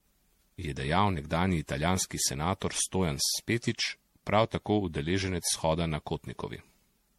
Je dejal nekdanji italijanski senator Stojan Spetič, prav tako udeleženec shoda na Kotnikovi.